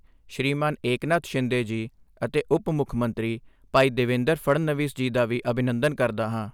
ਸ਼੍ਰੀਮਾਨ ਏਕਨਾਥ ਸ਼ਿੰਦੇ ਜੀ ਅਤੇ ਉਪ ਮੁੱਖ ਮੰਤਰੀ ਭਾਈ ਦੇਵੇਂਦਰ ਫਣਨਵੀਸ ਜੀ ਦਾ ਵੀ ਅਭਿਨੰਦਨ ਕਰਦਾ ਹਾਂ।